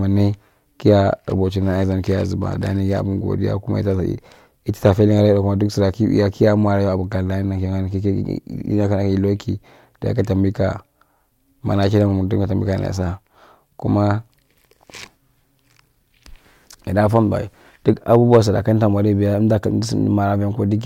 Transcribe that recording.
mwa nai kia rubochin akwa exam kia zuba dayi nigi nbung godia kuma ita ta feeling laan kuma duk sira kiwi kia mwa kwa abokani na kina ei loki dayi katambi kia banachin kuma yada fomdawae duk abubuwa sira kamta mwri bia emdura kamdu sin kia vian kwa duk